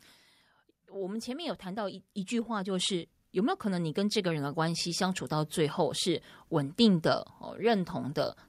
我们前面有谈到一一句话，就是有没有可能你跟这个人的关系相处到最后是稳定的、哦认同的，